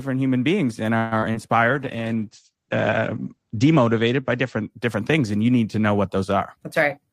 different human beings and are inspired and uh, demotivated by different different things and you need to know what those are that's right